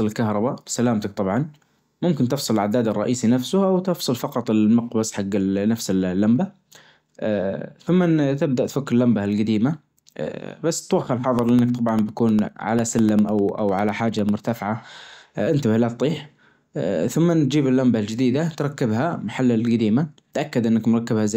موز فراولة وعنب تظيف لها عصير برتقال او عسل وتقلبها زين وتصير